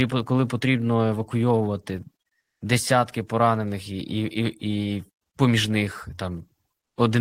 коли потрібно евакуйовувати десятки поранених і і, і, поміж них там